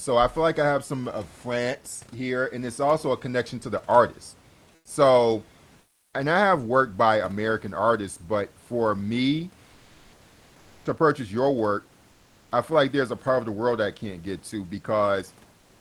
so I feel like I have some of France here, and it's also a connection to the artist. So, and I have work by American artists, but for me, to purchase your work, I feel like there's a part of the world I can't get to because